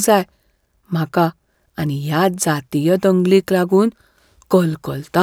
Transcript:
जाय म्हाका आनी ह्या जातीय दंगलींक लागून कलकलता